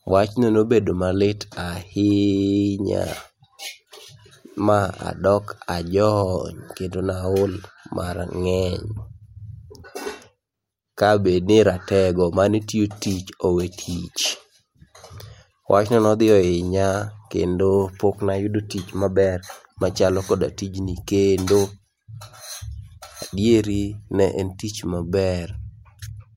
Wachno nobedo malit ahinya ma adok ajony kendo naol mang'eny. Kabedni ni ratego manetiyo tich owe tich. Wachno nodhi ohinya kendo poknayudo tich maber machalo koda tijni kendo. Adieri ne en tich maber